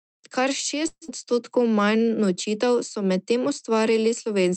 Kar šest odstotkov manj nočitev so medtem ustvarili slovenski